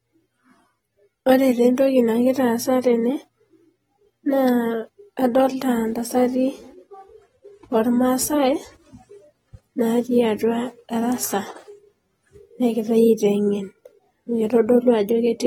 Ore taa entoki nagira aasa tene. naa adolta ntasati oormaasae natii atua darasa, naagirae aitengen. naitodolu ako ketii